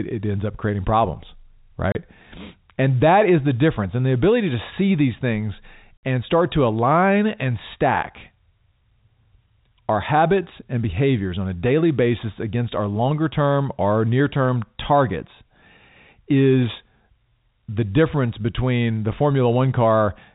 it ends up creating problems, right? And that is the difference, and the ability to see these things and start to align and stack our habits and behaviors on a daily basis against our longer term or near term targets is the difference between the Formula One car,